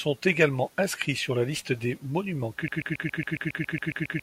sont également inscrits sur la liste des monuments culturels